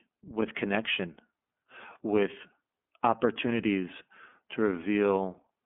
with connection, with opportunities to reveal